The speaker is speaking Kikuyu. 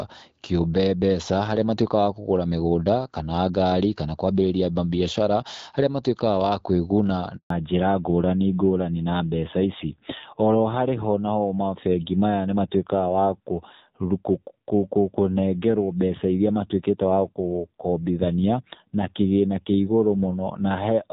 kĩũmbe mbeca, harĩa matuĩkaga wa kũgũra mĩgũnda kana ngari kana kwambĩrĩria mambiacara harĩa matuĩkaga wa kũĩguna na njĩra ngũrani ngũrani na mbeca ici. Oro harĩ ho namo mabengi maya nĩ matuĩkaga wa kũnengerwo mbeca iria matuĩkĩte wa kũkombithania, na kĩgĩna kĩ igũrũ mũno na